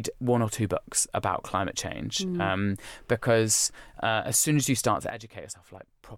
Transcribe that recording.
one or two books about climate change mm. um, because uh, as soon as you start to educate yourself like